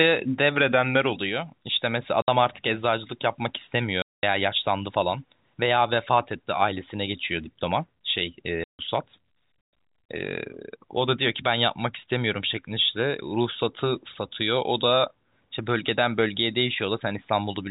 de devredenler oluyor. İşte mesela adam artık eczacılık yapmak istemiyor veya yaşlandı falan. Veya vefat etti ailesine geçiyor diploma şey e, ruhsat. Ee, o da diyor ki ben yapmak istemiyorum şeklinde işte ruhsatı satıyor. O da işte bölgeden bölgeye değişiyor da sen İstanbul'u